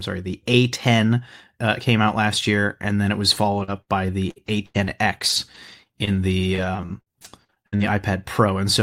sorry the A10 uh, came out last year and then it was followed up by the A10X in the um in the iPad Pro and so